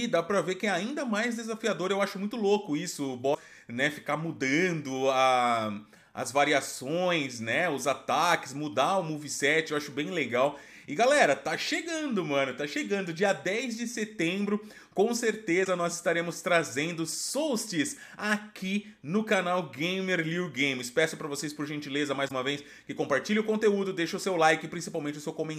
dá pra ver que é ainda mais desafiador. Eu acho muito louco isso, o boss, né, ficar mudando a as variações, né? Os ataques, mudar o moveset, eu acho bem legal. E galera, tá chegando, mano, tá chegando. Dia 10 de setembro, com certeza nós estaremos trazendo Solstice aqui no canal Gamer Liu Games. Peço para vocês, por gentileza, mais uma vez, que compartilhe o conteúdo, deixe o seu like, e principalmente o seu